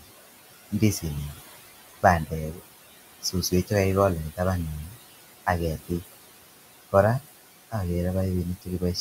ndisinik, bandek, suswek che kakikol eng taban yun, ak ketik. Kora akere paipinik che kiboisie